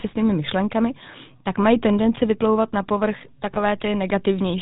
se svými myšlenkami, tak mají tendenci vyplouvat na povrch takové ty negativnější.